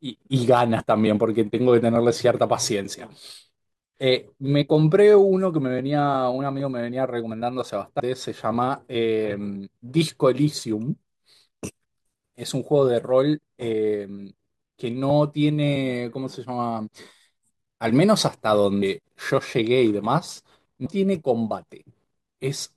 y, y ganas también, porque tengo que tenerle cierta paciencia. Eh, me compré uno que me venía, un amigo me venía recomendando hace bastante, se llama eh, Disco Elysium. Es un juego de rol eh, que no tiene, ¿cómo se llama? al menos hasta donde yo llegué y demás, no tiene combate. Es